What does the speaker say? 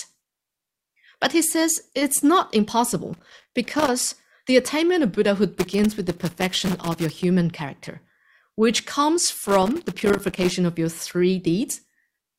But he says it's not impossible because the attainment of Buddhahood begins with the perfection of your human character, which comes from the purification of your three deeds